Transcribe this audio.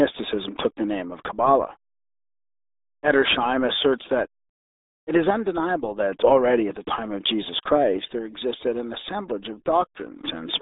mysticism took the name of Kabbalah. Edersheim asserts that it is undeniable that already at the time of Jesus Christ there existed an assemblage of doctrines and